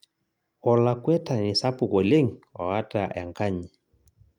olakwetani sapuk oleng' oota enkanyi